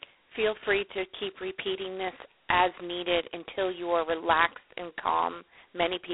Feel free to keep repeating this as needed until you are relaxed and calm. Many people